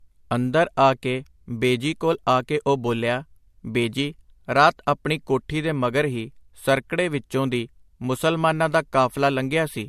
ਅੰਦਰ ਆ ਕੇ ਬੇਜੀ ਕੋਲ ਆ ਕੇ ਉਹ ਬੋਲਿਆ, ਬੇਜੀ, ਰਾਤ ਆਪਣੀ ਕੋਠੀ ਦੇ ਮਗਰ ਹੀ ਸਰਕੜੇ ਵਿੱਚੋਂ ਦੀ ਮੁਸਲਮਾਨਾਂ ਦਾ ਕਾਫ਼ਲਾ ਲੰਘਿਆ ਸੀ.